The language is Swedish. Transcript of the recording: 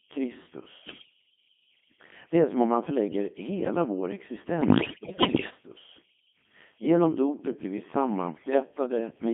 Kristus”. Det är som om han förlägger hela vår existens i Kristus. Genom dopet blir vi sammanflätade med